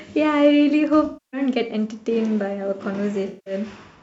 ya I really hope get entertained by our conversation